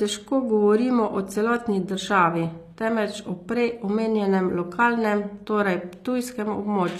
težko govorimo o celotni državi, temveč o prej omenjenem lokalnem, torej ptujskem območju.